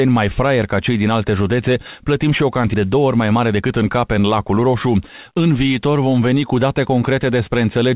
mai fraier ca cei din alte județe, plătim și o cantitate de două ori mai mare decât în cape în Lacul Roșu. În viitor vom veni cu date concrete despre înțelegeri